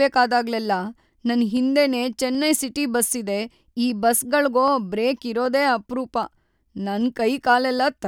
ನಿಲ್ಬೇಕಾದಾಗ್ಲೆಲ್ಲ ನನ್ ಹಿಂದೆನೇ Chennai city bus ಇದೆ‌, ಈ ಬಸ್‌ಗಳ್ಗೋ ಬ್ರೇಕ್‌ ಇರೋದೇ ಅಪ್ರೂಪ.. ನನ್‌ ಕೈ-ಕಾಲೆಲ್ಲ